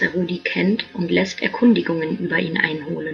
er Rudi kennt, und lässt Erkundigungen über ihn einholen.